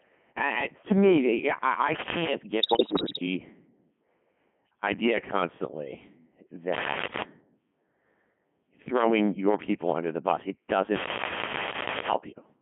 to me, I, I can't get over the idea constantly that throwing your people under the bus, it doesn't help you